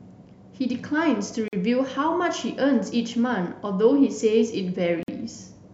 he declines to reveal how much earns each month although he says it varies